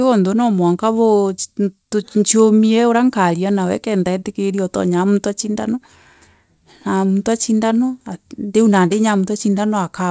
uo o nthu no mwanka nciumie uria nkaria nawe kenda utikiria otonya amuntwa cindano